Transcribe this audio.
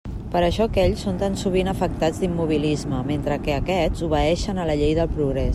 Per això aquells són tan sovint afectats d'immobilisme, mentre que aquests obeeixen a la llei del progrés.